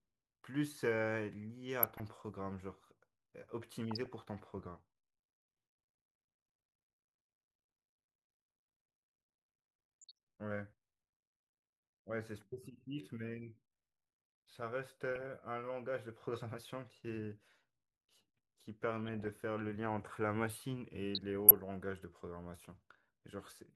plus euh, liée à ton programme, genre euh, optimisée pour ton programme. Ouais, ouais, c'est spécifique, mais ça reste euh, un langage de programmation qui est- qui qui permet de faire le lien entre la machine et les hauts langages de programmation. Genre c'est